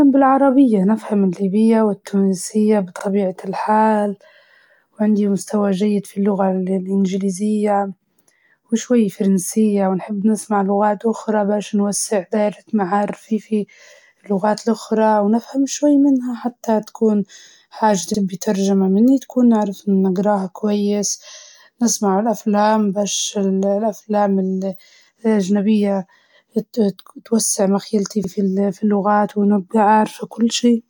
بالعربية والإنجليزي ونجدر نتكلم بلهجات دول تانية.